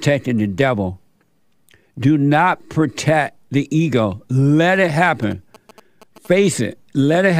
protecting the devil. Do not protect the ego. Let it happen. Face it. Let it